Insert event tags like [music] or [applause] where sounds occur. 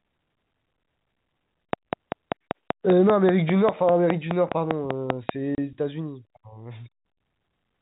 Euh, non, Amérique du Nord, enfin Amérique du Nord, pardon, euh, c'est les États-Unis. [laughs]